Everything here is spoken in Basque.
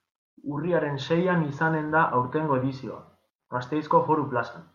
Urriaren seian izanen da aurtengo edizioa, Gasteizko Foru